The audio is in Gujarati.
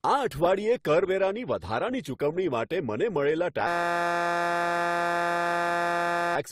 આ અઠવાડિયે કરવેરાની વધારાની ચુકવણી માટે મને મળેલા ટેક્સ